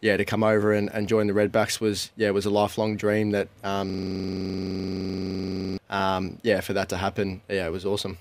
yeah, to come over and, and join the Redbacks was yeah was a lifelong dream that um, um, yeah, for that to happen, yeah, it was awesome.